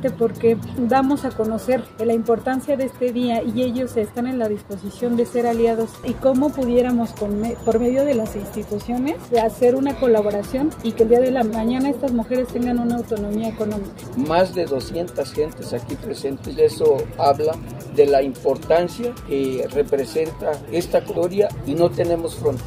porque damos a conocer la importancia de este día y ellos están en la disposición de ser aliados y cómo pudiéramos por medio de las instituciones hacer una colaboración y que el día de la mañana estas mujeres tengan una autonomía económica. Más de 200 gentes aquí presentes, de eso habla de la importancia que representa esta convocatoria y no tenemos fronteras.